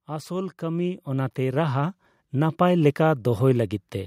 ᱟᱥᱚᱞ ᱠᱟᱹᱢᱤ ᱾ ᱚᱱᱟᱛᱮ ᱨᱟᱦᱟ ᱱᱟᱯᱟᱭ ᱞᱮᱠᱟ ᱫᱚᱦᱚᱭ ᱞᱟᱹᱜᱤᱫ ᱛᱮ